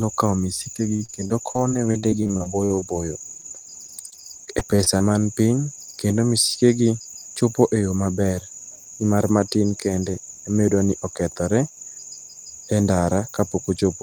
kawo misikegi, kendo kowo ne wedegi maboyo boyo, e pesa mani piny, kendo misikegi chopo e yo maber. Ni mar matin kende ema iyudo ni okethore endara, ka pok ochopo